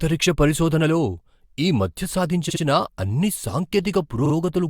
అంతరిక్ష పరిశోధనలో ఈ మధ్య సాధించిన అన్ని సాంకేతిక పురోగతుల